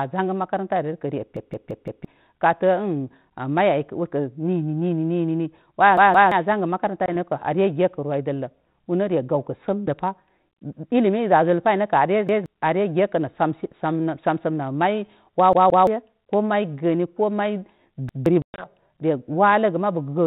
zangə makaranta re pekə ə ni ani. Ka tə ə may ay kə nini nini. May an zangə makanta ay nəkə are gekə roydəllə. Ur nə re gawkə səm də pa. ilimi i ga gələ pa ay nəkə are gekə nə sam sam sams- samsəm nə may wa wase ko may gəni ko may dəri bərə. Re walə gə mabu